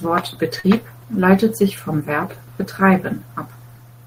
Wort Betrieb leitet sich vom Verb „betreiben“ ab.